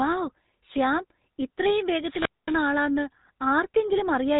Wow ! Shyam ഇത്രയും ആളാന്ന് ആർക്കെങ്കിലും